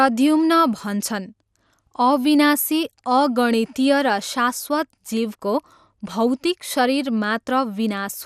प्रद्युम्न भन्छन्, अविनाशी अगणितीय र शाश्वत जीवको भौतिक शरीर मात्र विनाश